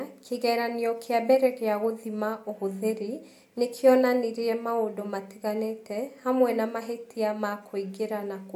kĩgeranio kĩa mbere gĩa gũthima ũhũthĩri nĩ kĩonanirie maũndũ matiganĩte, hamwe na mahĩtia ma kũingĩra na